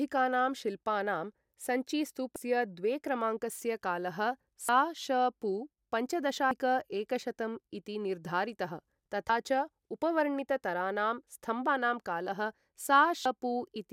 प्रारम्भिकानां शिल्पानां, सञ्चीस्तूपस्य द्वेक्रमाङ्कस्य कालः सा.श.पू. पञ्चदशाधिक एकशतं इति निर्धारितः, तथा च उपवर्णिततरानां स्तम्भानां कालः सा.श.पू.